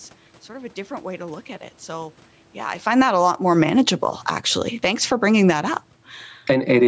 sort of a different way to look at it so yeah i find that a lot more manageable actually thanks for bringing that up and it